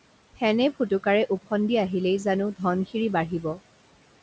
ফেনে ফুটুকাৰে উফন্দি আহিলেই জানো ধনশিৰী বাঢ়িব